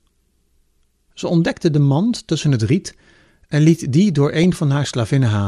Ze ontdekte de mand tussen het riet en liet die door een van haar slavinnen